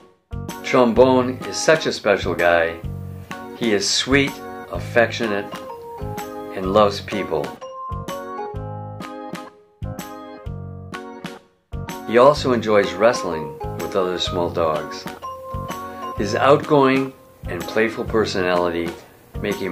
Trombone is such a special guy. He is sweet, affectionate, and loves people. He also enjoys wrestling with other small dogs. His outgoing and playful personality make him